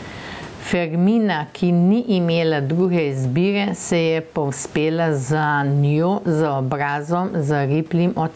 Fermina, ki ni imela druge izbire, se je povzpela za njo, z obrazom, zariplim od